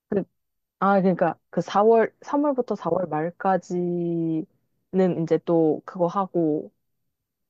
그- 아, 그러니까 그 사월 3월부터 4월 말까지는 이제 또 그거 하고